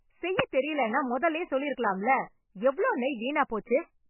செய்யத் தெரியலேன்னா முதல்லயே சொல்லிருக்கலாம்ல, எவ்ளோ நெய் வீணா போச்சு.